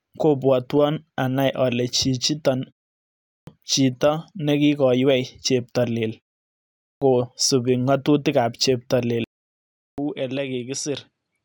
kobwotwon anai ole chijitok chitok nekikoywei cheptolel kosibi ngotutik ab cheptolel kou ole kikisir